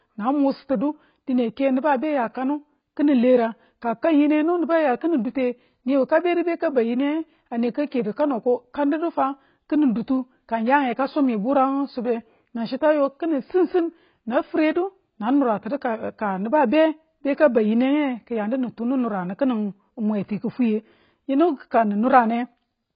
nan musu ti̱di dine ke nibu a be ya kanu kini leran ka kan yineng nibu a ya ki̱ni dutuye niwu ka bedu be ka ba yineng a ne ka kedu kano ko kan didi fa kinin dutu ka ng ya ng ka su mi burang sube nan chitu a yo kinin siin siin na firedu nang nura tinu ka ka nibu a be be ka ba yineng nge ki̱ yan du ni tu ni nuran kini mwe ti kifweye yinu ka ni nuran ne